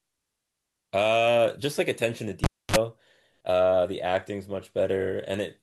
Uh, just like attention to detail. Uh, the acting's much better. And it